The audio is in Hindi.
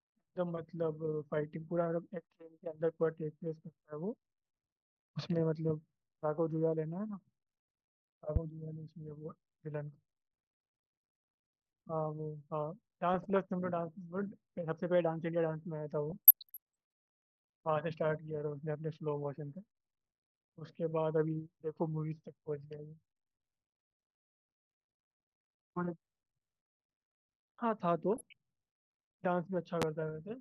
एकदम मतलब फाइटिंग पूरा मतलब एक ट्रेन के अंदर पूरा टेक प्लेस करता है वो उसमें मतलब राघव जुयाल है ना है ना राघव जुयाल है उसमें वो विलन हाँ वो हाँ डांस प्लस तुमने डांस सबसे पहले डांस इंडिया डांस में आया था वो वहाँ से स्टार्ट किया था उसने अपने स्लो मोशन उसके बाद अभी देखो मूवीज तक पहुंच गया है और हाँ था तो डांस भी अच्छा करता है वैसे